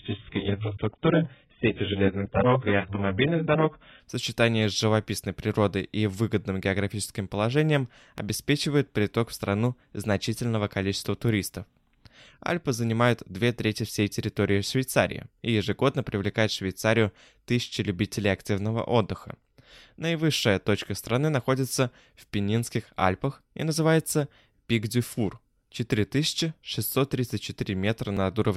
туристической инфраструктуры, сети железных дорог и автомобильных дорог в сочетании с живописной природой и выгодным географическим положением обеспечивает приток в страну значительного количества туристов. Альпы занимают две трети всей территории Швейцарии и ежегодно привлекают в Швейцарию тысячи любителей активного отдыха – Наивысшая точка страны находится в Пенинских Альпах и называется Пик-Дюфур – 4634 метра над уровнем